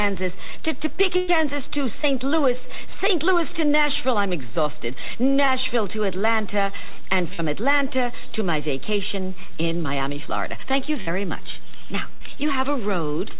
Kansas. To Topeka, Kansas to St. Louis. St. Louis to Nashville. I'm exhausted. Nashville to Atlanta. And from Atlanta to my vacation in Miami, Florida. Thank you very much. Now, you have a road